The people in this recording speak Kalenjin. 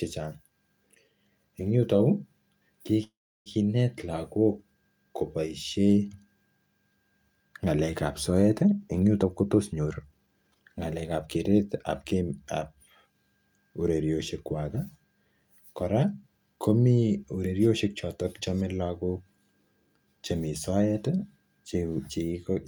chechang en yuton yuu kokinet lagok kopoishen ngaleb soeti en yuton yuu kotos nyor ngalekab keretab urerioshekwaki kora komi urerioshek choton chome lagok chemi soeti